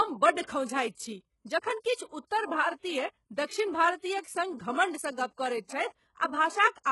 हम बड्ड खौँझाइत छी जखन किछु उत्तर भारतीय दक्षिण भारतीयक सङ्ग घमंड स गप्प करैत छथि आ भाषाक